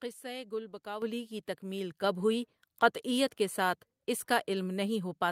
قصہ گل بکاؤلی کی تکمیل کب ہوئی، قطعیت کے ساتھ اس کاعلم نہیں ہوپاتا